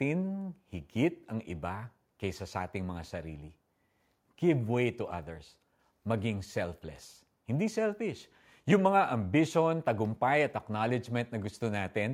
natin higit ang iba kaysa sa ating mga sarili. Give way to others. Maging selfless. Hindi selfish. Yung mga ambition, tagumpay at acknowledgement na gusto natin,